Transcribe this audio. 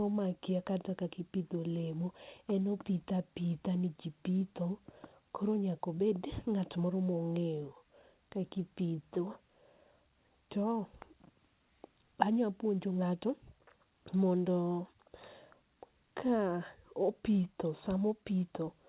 ma kia kaka ipidho olemo en opidho apidha ni ji pitho. Koro nyaka obed ng'at moro ma ong'eyo kaka ipitho to anya puonjo ng'ato mondo ka opidho sa ma opitho